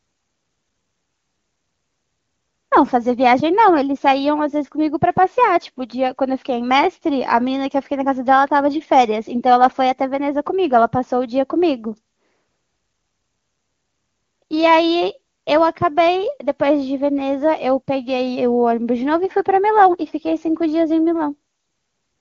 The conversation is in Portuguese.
Não, fazer viagem não, eles saíam às vezes comigo pra passear, tipo, o dia quando eu fiquei em Mestre, a menina que eu fiquei na casa dela tava de férias, então ela foi até Veneza comigo, ela passou o dia comigo. E aí eu acabei, depois de Veneza, eu peguei o ônibus de novo e fui pra Milão. E fiquei cinco dias em Milão.